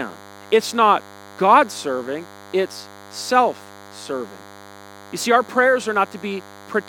It's not God serving, it's self serving. You see, our prayers are not to be